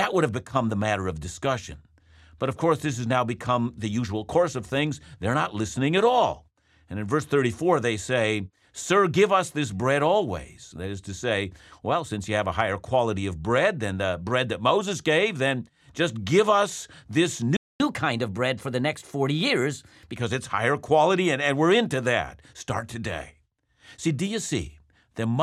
that would have become the matter of discussion. But of course, this has now become the usual course of things. They're not listening at all. And in verse 34, they say, Sir, give us this bread always. That is to say, well, since you have a higher quality of bread than the bread that Moses gave, then just give us this new kind of bread for the next 40 years because it's higher quality and, and we're into that. Start today. See, do you see? There